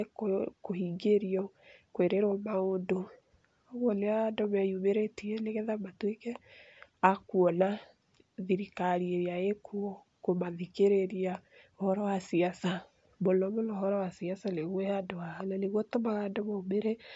mekūhingīrioo, kwīrīrwo maūndū, ūguo nī andū meyumīrītie nīgetha matuīke akuona thirikari īrīa īkuo, kūmathikīrīria ūhoro wa siasa . Mūno mūno ūhoro wa siasa nīguo wī handū haha na nīguo ūtūmaga andū maumīre